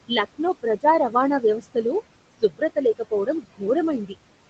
లక్నో ప్రజా రవాణా వ్యవస్థలో శుభ్రత లేకపోవడం ఘోరమైంది.